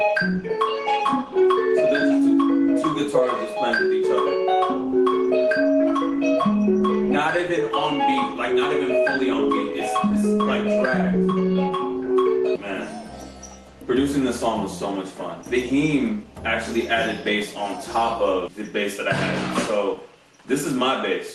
there's two, two guitars just playing with each other. Not even on beat, like not even fully on beat. It's, it's like dragged. Man. Producing this song was so much fun. Fahim actually added bass on top of the bass that I had. So this is my bass,